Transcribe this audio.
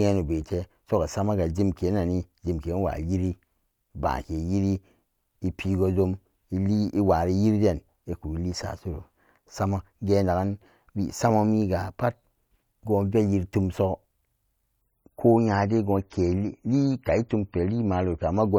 iyeno bete suga sama ga ipen wayiri ban ke yiri ipego june ili iwari yeren den sam agena gan samami ga gunve yiri tomsa kona de kai ton pe kai